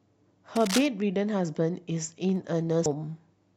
her bedridden husband is in a nursing home